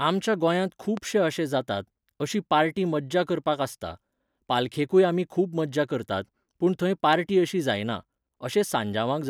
आमच्या गोंयांत खुबशे अशे जातात, अशी पार्टी मज्जा करपाक आसता. पालखेकूय आमी खूब मज्जा करतात, पूण थंय पार्टी अशी जायना. अशें सांजांवाक